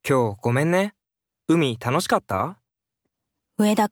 今日ごめんね。海楽しかった上田く